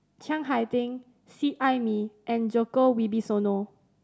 Chiang Hai Ding Seet Ai Mee and Djoko Wibisono